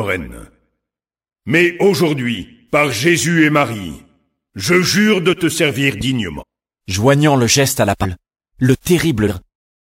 Lorraine. Mais aujourd'hui, par Jésus et Marie, je jure de te servir dignement. Joignant le geste à la parole, le terrible